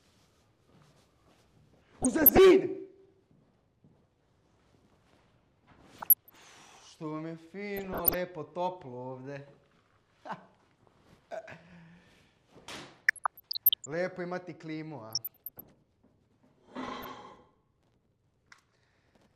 uz zid. Što vam je fino, lepo, toplo ovde. Lepo imati klimu, a?